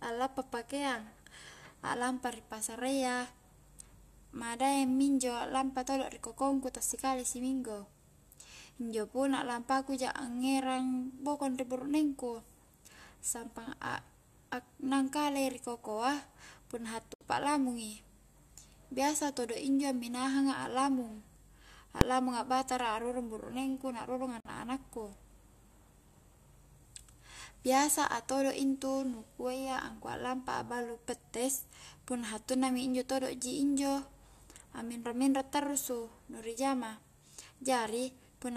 a lappa pakeang, a lampa ri pasarayya madaeng mi injo a lampa todo a ri kokong ku ta sikali si minggu injo pun a lampa ku ja angngerang bokong ri burukneng ku, sampang a aknangkala i ri koko a punna hattu pa'lamung i, biasa todo injo minahanga a'lamung, a'lamunga batara a' rurung burukneng ku na rurung anak-anakku biasa a todo intu nu kuayya angkua a lampa akbalu pettes punna hattuna mi injo todo ji injo aminro-minro tarrusu nu ri jama jari punna